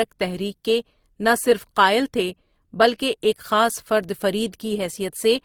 تحریک کے نہ صرف قائل تھے بلکہ ایک خاص فرد فرید کی حیثیت سے